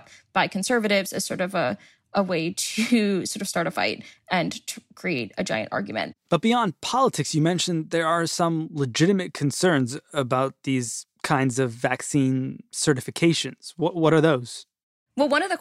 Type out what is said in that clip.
by conservatives as sort of a a way to sort of start a fight and to create a giant argument. But beyond politics, you mentioned there are some legitimate concerns about these kinds of vaccine certifications. What what are those? Well, one of the